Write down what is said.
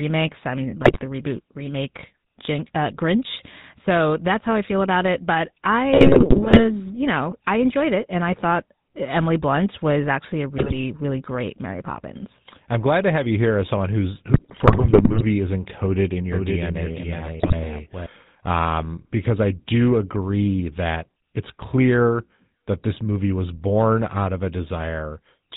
remakes. I'm like the reboot remake uh, Grinch. So that's how I feel about it. But I was, you know, I enjoyed it and I thought Emily Blunt was actually a really, really great Mary Poppins. I'm glad to have you here as someone who's who, for whom the movie is encoded in your DNA in that way um, because I do agree that it's clear that this movie was born out of a desire